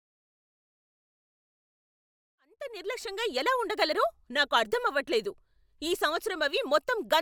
Company ఆర్థిక నివేదికల గురించి మీరు అంత నిర్లక్ష్యంగా ఎలా ఉండగలరో నాకు అర్థం అవట్లేదు. ఈ సంవత్సరం అవి మొత్తం